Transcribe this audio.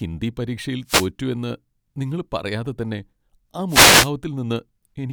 ഹിന്ദി പരീക്ഷയിൽ തോറ്റു എന്ന് നിങ്ങൾ പറയാതെ തന്നെ ആ മുഖഭാവത്തിൽ നിന്ന്